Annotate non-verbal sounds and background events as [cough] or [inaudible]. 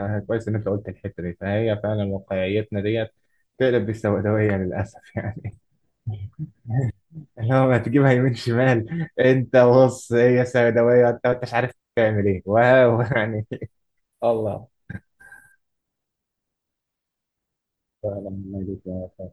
كويس ان انت قلت الحته دي فهي فعلا واقعيتنا ديت تقلب بالسوداويه للاسف يعني [laughs] اللي هو ما تجيبها يمين شمال انت بص هي سوداويه انت انت مش عارف تعمل ايه واو يعني [laughs] الله فعلا ما يليق يا أستاذ.